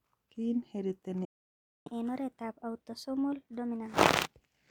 Kiinheriten en oret ab autosomal dominant